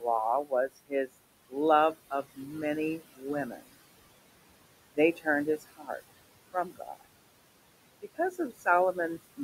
flaw was his love of many women. They turned his heart from God. Because of Solomon's